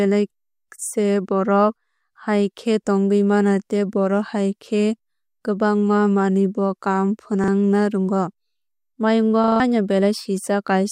belai se borok hai khe tongwui mano tei borok hai khe kwbangma manwui no kaam fwnang na rwngo. Mayung bo haino belai sijak kaisa